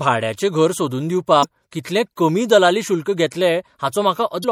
भाड्याचें घर सोदून दिवपाक कितलें कमी दलाली शुल्क घेतलें हाचो म्हाका